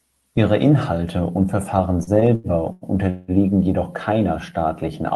Ihre Inhalte und Verfahren selber unterliegen jedoch keiner staatlichen